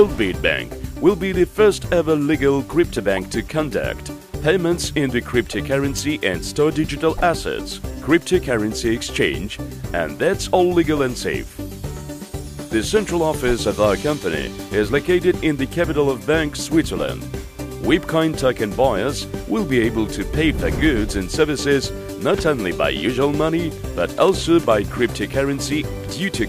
World Bit Bank will be the first ever legal crypto bank to conduct payments in the cryptocurrency and store digital assets, cryptocurrency exchange, and that's all legal and safe. The central office of our company is located in the capital of Bank, Switzerland. Webcoin token buyers will be able to pay for goods and services not only by usual money but also by cryptocurrency due to